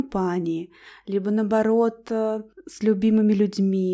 компании, либо наоборот э, с любимыми людьми,